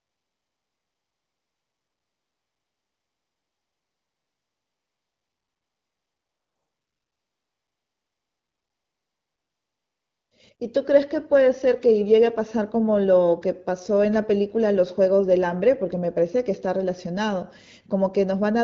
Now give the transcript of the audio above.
¿Y tú crees que puede ser que llegue a pasar como lo que pasó en la película Los Juegos del Hambre? Porque me parece que está relacionado, como que nos van a